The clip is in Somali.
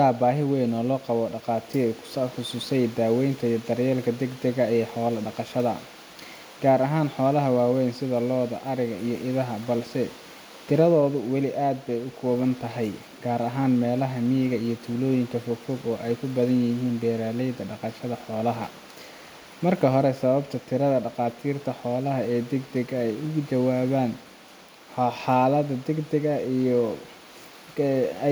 baahi weyn oo loo qabo dhaqaatiirta ku takhasusay daaweynta iyo daryeelka degdegga ah ee xoolaha dhaqashada, gaar ahaan xoolaha waaweyn sida lo’da, ariga, iyo idaha, balse tiradooda wali aad bay u kooban tahay, gaar ahaan meelaha miyiga ah ama tuulooyinka fogfog ee ay ku badan yihiin beeraleyda dhaqashada xoolaha. Marka hore, sababta tirada dhaqaatiirta xoolaha ee si degdeg ah uga jawaaba xaaladaha degdegga ah